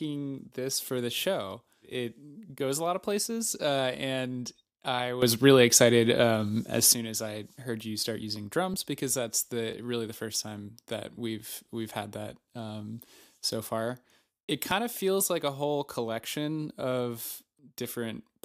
making this for the show. It goes a lot of places, uh, and I was really excited um, as soon as I heard you start using drums because that's the really the first time that we've we've had that um, so far. It kind of feels like a whole collection of different